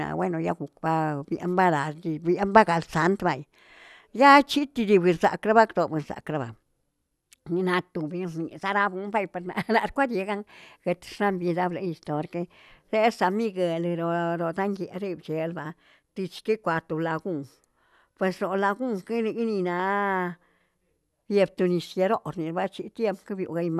weno niaꞌ gokban banaꞌ aldi mbakba al santbay, yaachitidibuir zaakrbakdo wizakrban ninaꞌtonbə enzie zanaboꞌ beyparnaꞌa nayarkweydigan jetzxgana leꞌi plastorke, zammigue lero- ro daꞌnguieꞌ ̱cheelba techkilgwato aguun, pues sola lagun eri erininaꞌ yep to nis yeꞌroꞌr yebschi' tier